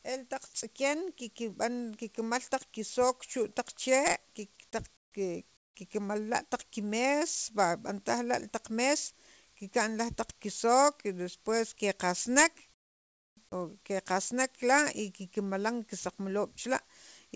el taq tz'iken kikb'an kikmal taq kisook chu' taq chee' kik taq kikmal la' taq kimees va b'antaj la taq mees kika'n taq laj kisook y despues keqsnek o keqasnek la' y kikmalan kisaqmaloob' chira'